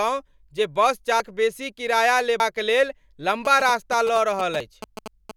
छलहुँ जे बस चालक बेसी किराया लेबाक लेल लम्बा रास्ता लऽ रहल छल।